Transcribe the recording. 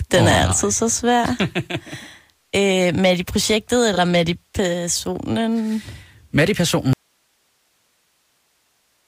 den oh, er nej. altså så svær. øh, projektet eller Matti-personen? Matti-personen er